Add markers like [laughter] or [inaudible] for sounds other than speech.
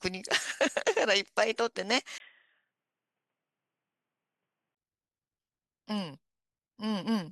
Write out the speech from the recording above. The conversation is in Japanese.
国 [laughs] からいっぱい取ってね。うん。うんうん。